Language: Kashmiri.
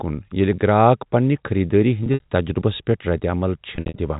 کن ییٚلہ گراک پنٛنہِ خریدٲری ہنٛدس تجربس پیٹھ ردعمل چھنہٕ دوان۔